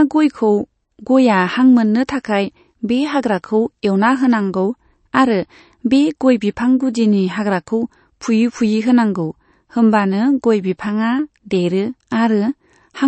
गयखौ, गया हां मोननो थाखाय बे हाग्राखौ एवना होनांगौ आरो बे गय बिफां गुदिनि हाग्राखौ फुयै फुयै होनांगौ होमबानो गय बिफाङा देरो आरो हां